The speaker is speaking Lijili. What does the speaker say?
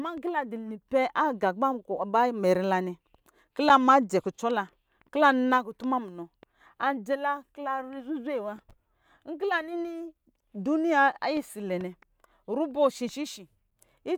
am kɔ ba imɛrɛ la nɛ kɔ la mayɛ kucɔ la kɔ la na kutuma munɔ anjɛla kɔ la ri zu zwe wa nkɔ la mni doniya a isi lɛ nɛ rubɔ shishishi